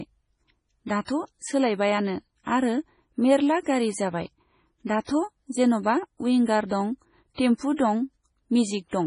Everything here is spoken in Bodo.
दाथ' सोलायबायानो आरो मेर्ला गारि जाबाय। दाथ' जेन'बा उयिंगार दं, थेम्फु दं, मिजिक दं।